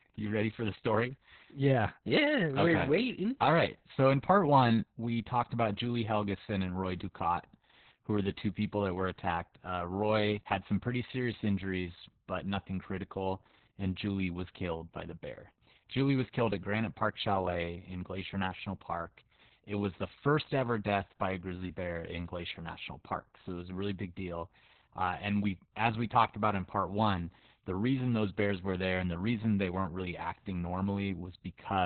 You ready for the story? Yeah. Yeah, we're Okay. waiting. All right. So in part one, we talked about Julie Helgeson and Roy Ducat, who were the two people that were attacked. Uh, Roy had some pretty serious injuries, but nothing critical, and Julie was killed by the bear. Julie was killed at Granite Park Chalet in Glacier National Park. It was the first ever death by a grizzly bear in Glacier National Park, so it was a really big deal. Uh, and we, as we talked about in part one, the reason those bears were there and the reason they weren't really acting normally was because